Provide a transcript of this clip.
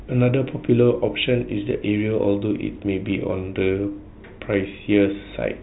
another popular option is the area although IT may be on the pricier side